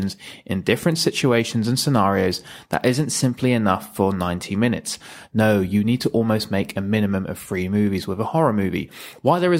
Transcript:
in different situations and scenarios, that isn't simply enough for 90 minutes. No, you need to almost make a minimum of three movies with a horror movie. Why there